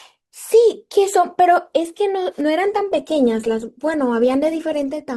sí, que son, pero es que no, no eran tan pequeñas las, bueno, habían de diferentes